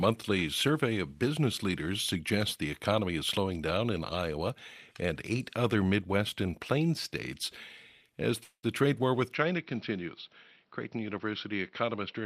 monthly survey of business leaders suggests the economy is slowing down in Iowa and eight other Midwest and Plain states as the trade war with China continues. Creighton University economist Ernie Goss